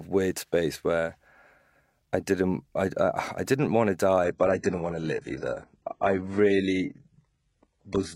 of weird space where I didn't I I, I didn't want to die, but I didn't want to live either. I really was